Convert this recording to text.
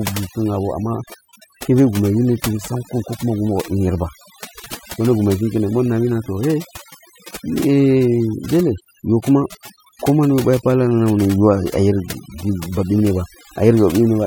wup gi kin nghabo amma tebe gimia yuni tebe sankun ko gimi mogho yerba boro gima keni keneh kin nabi nana yeh komanoh ba ballh na nah wunina ah yerba bipneba kini yen